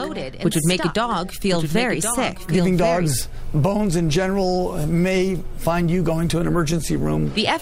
bloated and stuck, which would make a dog feel very sick. Giving dogs bones in general may find you going to an emergency room. The